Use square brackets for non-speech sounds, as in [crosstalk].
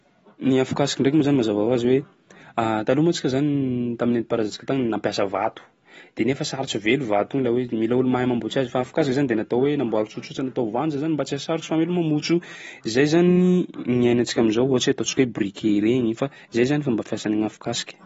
Ny afokasika ndraiky moa zany mazava hoazy hoe [hesitation] taloha moa tsika zany tam'nentim-paharazantsika tagny nampiasa vato de nefa sarotsy velo vato igny laha hoe mila olo mahay mamboatsy azy fa afokasika zany de natao hoe namboary tsotsotra natao vanja zany mba tsy hahasarotsy fameloma motro io. Zay zany gny ny iainantsika am'zao ohatsy hoe ataontsika hoe briquet regny fa zay zany fomba fiasan'gny afokasika.